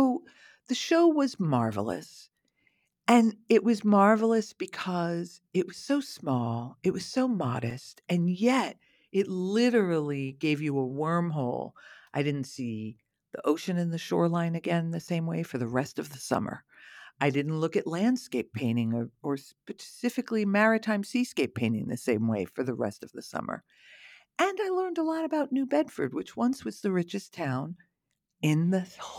the show was marvelous. And it was marvelous because it was so small, it was so modest, and yet it literally gave you a wormhole. I didn't see the ocean and the shoreline again the same way for the rest of the summer. I didn't look at landscape painting or, or specifically maritime seascape painting the same way for the rest of the summer. And I learned a lot about New Bedford, which once was the richest town in the